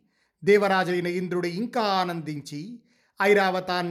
దేవరాజైన ఇంద్రుడు ఇంకా ఆనందించి ఐరావతాన్ని